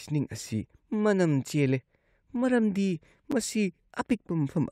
ꯑꯁꯤ ꯃꯅꯝ ꯆꯦꯜꯂꯦ ꯃꯔꯝꯗꯤ ꯃꯁꯤ ꯑꯄꯤꯛꯄ ꯃꯐꯝ